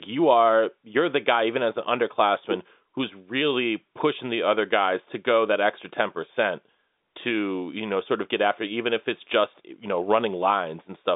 you are, you're the guy, even as an underclassman, who's really pushing the other guys to go that extra ten percent to, you know, sort of get after, it, even if it's just, you know, running lines and stuff